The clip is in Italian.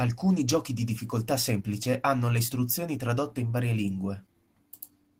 Alcuni giochi di difficoltà semplice hanno le istruzioni tradotte in varie lingue.